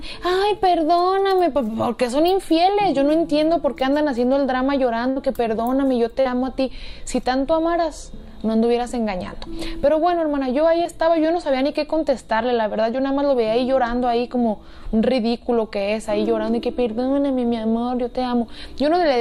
perdóname, porque son infieles. Yo no entiendo por qué andan haciendo el drama llorando, que perdóname, yo te amo a ti. Si tanto amaras, no anduvieras engañando. Pero bueno, hermana, yo ahí estaba, yo no sabía ni qué contestarle, la verdad, yo nada más lo veía ahí llorando, ahí como un ridículo que es, ahí llorando y que perdóname, mi amor, yo te amo. Yo no le